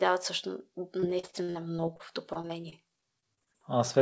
дават също наистина много в допълнение. А Свето